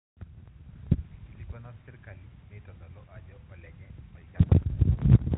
Eikilikuana Serkali meitodolu aajo olenye Olchamba.